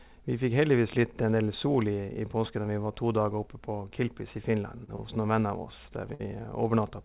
Vi fikk heldigvis litt en del sol i i påsken når vi var to dager oppe på Kilpis i Finland hos noen venner av oss, der vi overnatta